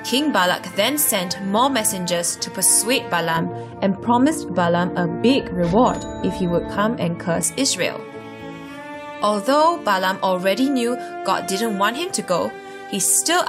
King Balak then sent more messengers to persuade Balaam and promised Balaam a big reward if he would come and curse Israel. Although Balaam already knew God didn't want him to go, he still